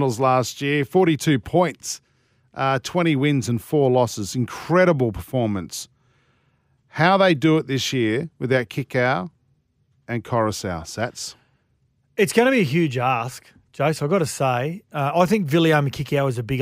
last year. 42 points, uh, 20 wins, and four losses. Incredible performance. How they do it this year without Kikau and Koroisau, Sats? It's going to be a huge ask, Jace. I've got to say, uh, I think Viliame Kikau is a bigger